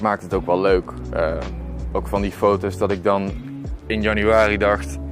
maakt het ook wel leuk. Eh, ook van die foto's dat ik dan in januari dacht,